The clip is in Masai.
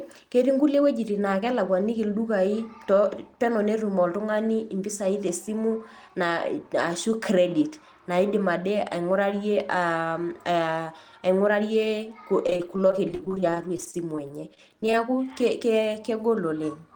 ketii nkulie wuejitin naa kelakwaniki ildukai to , peno netum oltungani mpisai te esimu na ashu credit naidim ade aingurarie aa aa aingurarie kulo kiliku tiatua esimu enye , niaku kegol oleng.